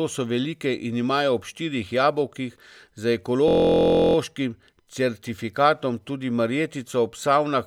so velike in imajo ob štirih jabolkih, z ekološkim certifikatom, tudi marjetico, ob savnah